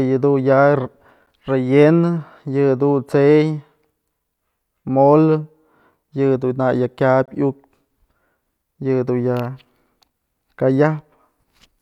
yëdun ya relleno, yedun tse'ey, mole, yëdun ya kyap iukpë, yëdun ya kay ajpë.